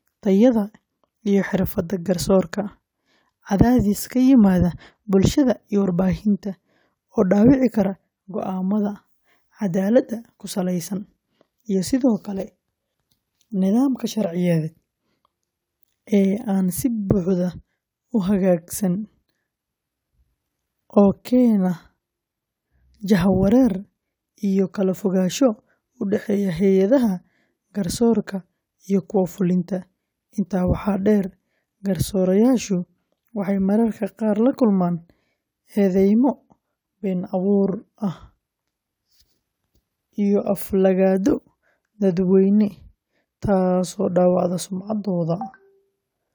tayada iyo xirfadda garsoorka, cadaadis ka yimaada bulshada iyo warbaahinta oo dhaawici kara go'aamada cadaaladda ku saleysan, iyo sidoo kale nidaamka sharciyeed ee aan si buuxda u hagaagsan oo keena jahawareer iyo kala fogaansho u dhaxeeya hay’adaha garsoorka iyo kuwa fulinta. Intaa waxaa dheer, garsoorayaashu waxay mararka qaar la kulmaan eedeymo been abuur ah iyo aflagaado dadweyne taasoo dhaawacda sumcaddooda